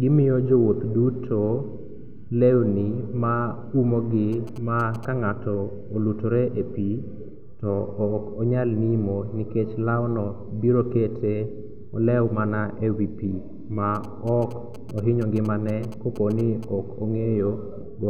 gimiyo jowuoth duto lewni maumogi ma ka ng'ato olutore e pi tokonyal nimo nikech lawno biro kete olew mana e wi pi maok ohinyo ngimane koponi ok ong'eyo